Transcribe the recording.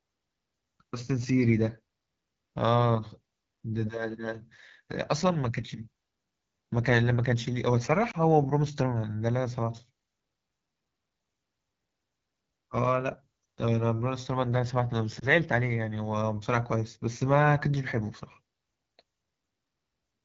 بس نسيري ده اه ده ده ده اصلا ما كانش ما كان لما كانش ليه هو اتسرح هو بروم سترومان ده اللي انا سمعته اه لا انا بروم سترومان ده سمعته بس زعلت عليه يعني هو بصراحة كويس بس ما كنتش بحبه بصراحة